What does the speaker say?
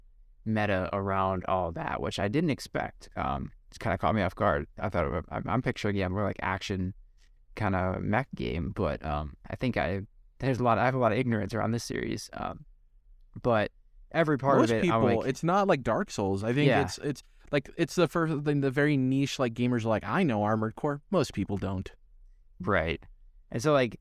meta around all that, which I didn't expect. Um, it's kind of caught me off guard. I thought I'm, I'm picturing yeah more like action kind of mech game, but um, I think I there's a lot. I have a lot of ignorance around this series. Um, but every part Most of it, people, like, it's not like Dark Souls. I think yeah. it's it's like it's the first thing the very niche like gamers are like i know armored core most people don't right and so like